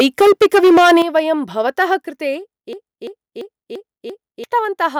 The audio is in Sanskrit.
वैकल्पिकविमाने वयं भवतः कृते अन्विष्टवन्तः।